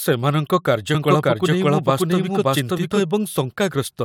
ସେମାନଙ୍କ କାର୍ଯ୍ୟକଳାପକୁ ନେଇ ମୁଁ ବାସ୍ତବିକ ଚିନ୍ତିତ ଏବଂ ଶଙ୍କାଗ୍ରସ୍ତ।